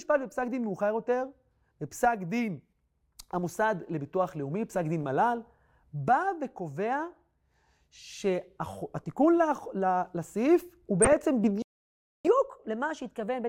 המשפט בפסק דין מאוחר יותר, בפסק דין המוסד לביטוח לאומי, פסק דין מל"ל, בא וקובע שהתיקון לסעיף הוא בעצם בדיוק למה שהתכוון בית